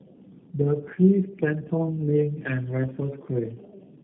The Clift Pelton Link and Raffles Quay